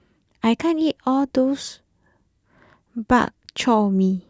I can't eat all those Bak Chor Mee